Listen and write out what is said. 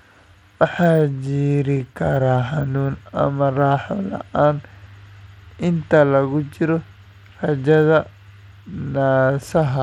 Waxaa jiri kara xanuun ama raaxo la'aan inta lagu jiro raajada naasaha.